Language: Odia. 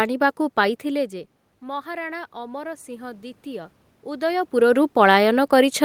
ଜାଣିବାକୁ ପାଇଥିଲେ ଯେ ମହାରାଣା ଅମର ସିଂହ ଦ୍ୱିତୀୟ ଉଦୟପୁରରୁ ପଳାୟନ କରିଛନ୍ତି,